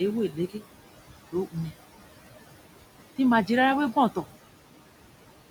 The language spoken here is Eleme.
e-wo le-ke ru hmm nee tima jira wen gwa otor,